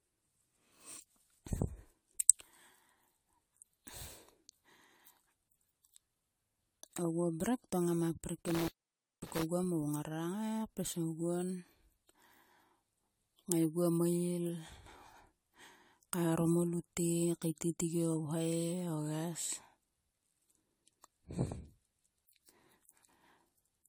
oguo mrek to ngom a prik kim oguo mou ngai pis oguon. Ngaiguo meil. kaehaarom o lutek. kaetgi o vhoi. o ges